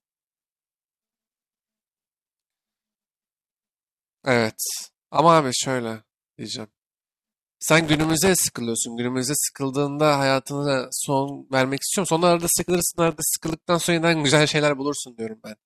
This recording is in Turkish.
Evet. Ama abi şöyle diyeceğim. Sen günümüze sıkılıyorsun. Günümüze sıkıldığında hayatına son vermek istiyorum. Sonra arada sıkılırsın, arada sıkıldıktan sonra yeniden güzel şeyler bulursun diyorum ben.